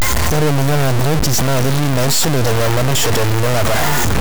ore emoyian e arthritis naa ketiii inaisul eitanyamalisho telulung'ata.